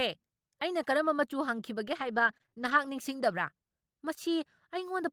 ꯍꯦ, ꯑꯩꯅ ꯀꯔꯝꯕ ꯃꯆꯨ ꯍꯪꯈꯤꯕꯒꯦ ꯍꯥꯏꯕ ꯅꯍꯥꯛ ꯅꯤꯡꯁꯤꯡꯗꯕ꯭ꯔꯥ? ꯃꯁꯤ ꯑꯩꯉꯣꯟꯗ